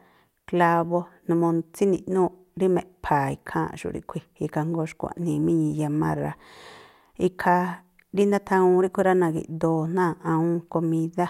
klábó, numuu tsíni̱ꞌnúúꞌ rí meꞌpha̱a̱ ikháa̱nꞌxu̱ꞌ ríꞌkhui̱. Ikhaa jngóó xkua̱ꞌnii má i̱ñi̱i yamár rá. Ikhaa rí ndathaŋuu ríꞌkhui̱ rá, nagi̱ꞌdoo náa̱ꞌ awúún komídá